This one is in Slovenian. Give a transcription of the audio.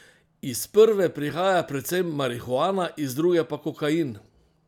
Iz prve prihaja predvsem marihuana, iz druge pa kokain.